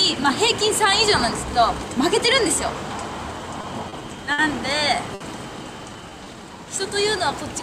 に、まあ、平均3以上なんですけど負けてるんですよなんで人というのはこっち